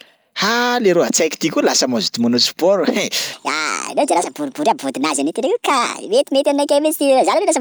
Ha leroa tsaiky ty koa lasa mazoto manao sport, hein ahh eo de lasa boribory aby vodinazy anetena io ka metimety aminakay mihisy ty za loha lasa